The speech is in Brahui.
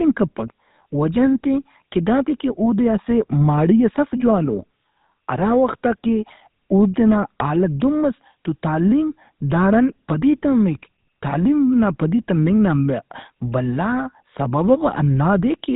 کپک۔ وجہ انت اے؟ کہ داد اے کہ اودے اسہ ماڑی ئس اف جوانو۔ ہرا وخت آ کہ او تینا حالت دہن مس تو تعلیم داڑان پدی تمک۔ تعلیم نا پدی تمنگ نا بھلا سبب ہم ہنداد اے کہ